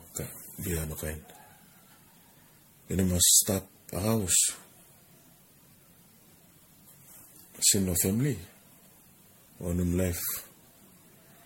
kain, bia no kain di na mas stap axau siin no famili o num life